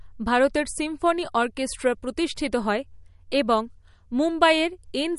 ভারতের symphony orchestra প্রতিষ্ঠিত হয় এবং মুম্বাইয়ের